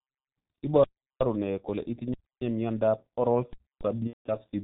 Iporu ne kole itinye miondap Oral submucous